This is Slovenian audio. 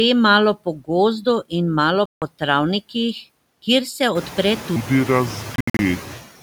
malo po gozdu in malo travnikih, kjer se odpre tudi razgled.